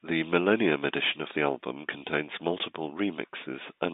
The millennium edition of the album contains multiple remixes and